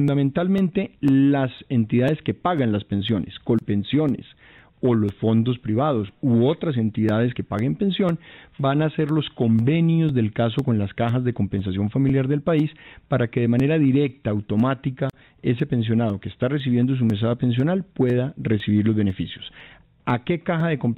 Fundamentalmente las entidades que pagan las pensiones, colpensiones o los fondos privados u otras entidades que paguen pensión van a hacer los convenios del caso con las cajas de compensación familiar del país para que de manera directa, automática, ese pensionado que está recibiendo su mesada pensional pueda recibir los beneficios. ¿A qué caja de